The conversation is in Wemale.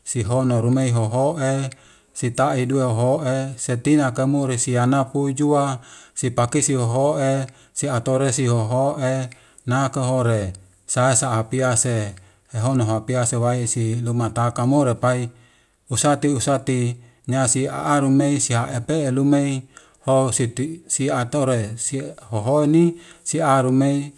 si hono rumae hohoe, sitai dua hohoe, si tina kemuri si hana pui jua, si apkehi si hohoe, si hatore si hohoe, nakehore sasa apiase ehono hapiase wai si luma taka mo repai usati usati nyasi a`arumei si haepe'e lumai ho siti si tore si si hohoini si arume